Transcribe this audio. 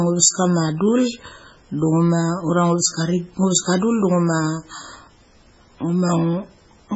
ngu ves kama dul, du ngu ma ura ngua ves ngu ves ka dul du ngu ma, nguma ngo